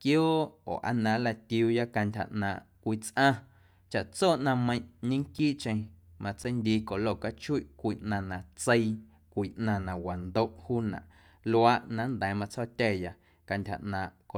quiooꞌ oo aa na nlatiuuya cantyja ꞌnaaⁿꞌ cwii tsꞌaⁿ chaꞌtso ꞌnaⁿmeiⁿꞌ ñenquiiꞌcheⁿ matseindii colo cachuiꞌ cwii ꞌnaⁿ na tseii, cwii ꞌnaⁿ na wandoꞌ juunaꞌ luaaꞌ na nnda̱a̱ matsjo̱tya̱ya cantyja ꞌnaaⁿꞌ